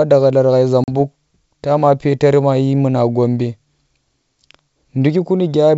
daga dlar ghai Zambuk ta ma peetar mayi mun lar ghai gombe ndukiku nuke